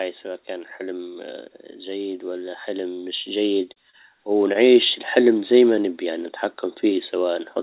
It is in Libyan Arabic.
سواء كان حلم جيد ولا حلم مش جيد ونعيش الحلم زي ما نبي نتحكم فيه سواء نحط